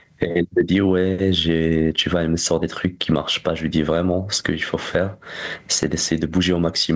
Et elle me dit, ouais, j'ai, tu vois, elle me sort des trucs qui marchent pas. Je lui dis vraiment, ce qu'il faut faire, c'est d'essayer de bouger au maximum.